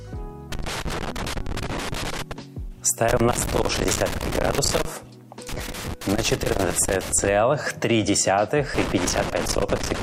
Ставим на 165 градусов на 14,3 и 55